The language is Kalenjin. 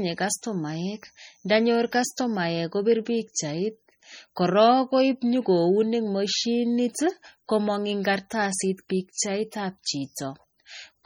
kastomek ndanyor kastomaek kopir pikchait. Korok koib nyi koun eng mashinit i komang' eng kartasit pichaitab chito.